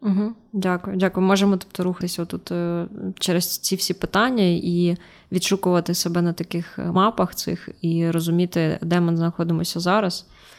Угу. Дякую, дякую. Можемо тобто рухатися тут е, через ці всі питання і відшукувати себе на таких е, мапах цих і розуміти, де ми знаходимося зараз,